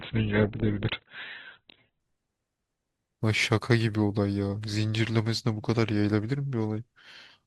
bütün dünya bilebilir. Ay şaka gibi olay ya. Zincirlemesine bu kadar yayılabilir mi bir olay?